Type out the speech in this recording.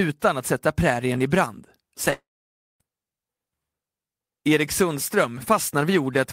utan att sätta prärien i brand, säger Erik Sundström fastnar vid ordet